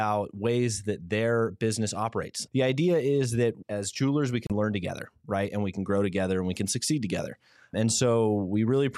about ways that their business operates. The idea is that as jewelers, we can learn together, right? And we can grow together and we can succeed together. And so, we really